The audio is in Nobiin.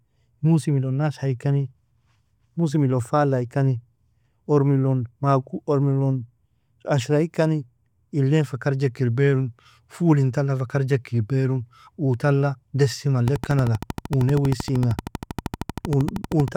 musimi lon najha ikani, musimi lon fala ikani, ormmi lon maaku ormmi lon ashra ikani ille fa karjak ilberu, fulin tala fakarjak ilberu, uu tala desi maleka nala, un ewisinga, un